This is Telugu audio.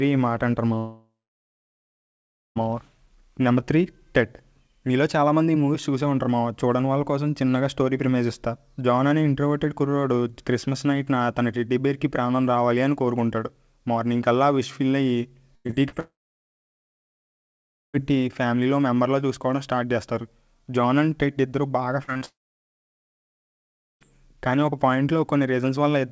ఈ మాట అంటారు మావా నెంబర్ త్రీ టెట్ మీలో చాలామంది ఈ మూవీస్ చూసే ఉంటారు మావా చూడని వాళ్ళ కోసం చిన్నగా స్టోరీ ప్రిమేజ్ ఇస్తా జాన్ అనే ఇంట్రోవర్టెడ్ కుర్రాడు క్రిస్మస్ నైట్న తన టెడ్డీ బేర్కి ప్రాణం రావాలి అని కోరుకుంటాడు మార్నింగ్ కల్లా విష్ ఫిల్ అయ్యి టెడ్డీకి పెట్టి ఫ్యామిలీలో మెంబర్లో చూసుకోవడం స్టార్ట్ చేస్తారు జాన్ అండ్ టెడ్ ఇద్దరు బాగా ఫ్రెండ్స్ కానీ ఒక పాయింట్లో కొన్ని రీజన్స్ వల్ల